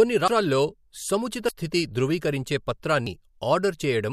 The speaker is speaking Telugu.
కొన్ని రాష్ట్రాల్లో సముచిత స్థితి ధ్రువీకరించే పత్రాన్ని ఆర్డర్ చేయడం